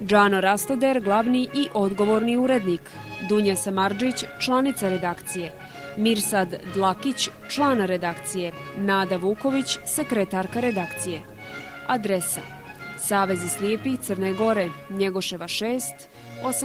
Đano Rastoder, glavni i odgovorni urednik. Dunja Samarđić, članica redakcije. Mirsad Dlakić, člana redakcije. Nada Vuković, sekretarka redakcije. Adresa Savez slijepi Crne Gore, Njegoševa 6,